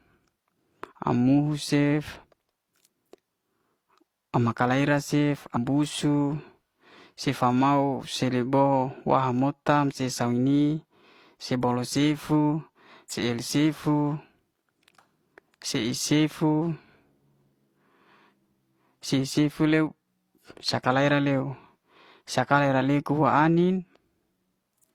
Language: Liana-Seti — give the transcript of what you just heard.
am moi cef, am maka'rai la cef, busu sifa mau sely bo wa mo'tam si sam'nyi si bolu sifu, sil sifu, sei sifu si- si fu leuw saka lera'leuw, saka lera liku fu ai'nin,